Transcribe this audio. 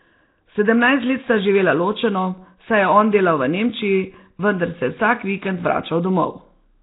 Sedemnajst let sta živela ločeno, saj je on delal v Nemčiji, vendar se je vsak vikend vračal domov.